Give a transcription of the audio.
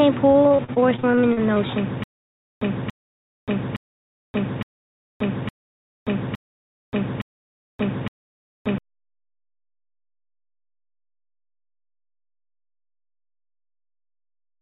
a pool or swim in an ocean?